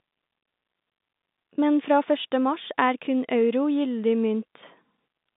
Men fra første mars er kun euro gyldig mynt.